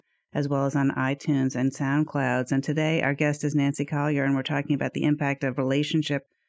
as well as on iTunes and SoundClouds. And today our guest is Nancy Collier and we're talking about the impact of relationship